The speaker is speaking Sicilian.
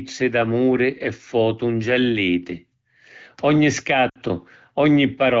littri d’amuri e fotu ngialliti. Ogni scattu, ogni